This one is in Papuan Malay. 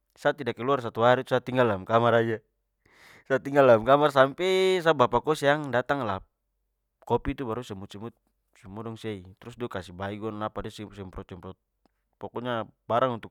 sa tidak keluar satu hari itu. Sa tinggal dalam kamar saja. Sa tinggal dalam kamar sampe, sa bapa kost yang datang lap kopi itu baru semut-semut semua dong sei. Trus de kasih baygon apa de semprot semprot semprot- pokoknya barang untuk